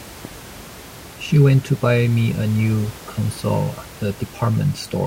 She went to buy me a new console at the department store.